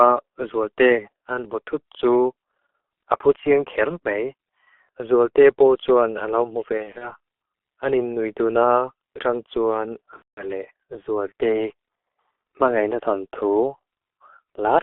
zual tei an botut chu apu chi an kern mei zual tei po chu an alau muvei ha. An in nui du na chang chu an le zual tei ama aina tondu